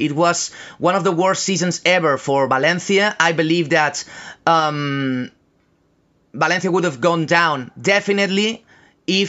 It was one of the worst seasons ever for Valencia. I believe that. Um, Valencia would have gone down definitely if